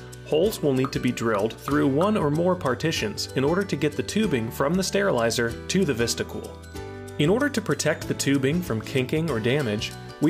holes will need to be drilled through one or more partitions in order to get the tubing from the sterilizer to the VistaCool. In order to protect the tubing from kinking or damage, we've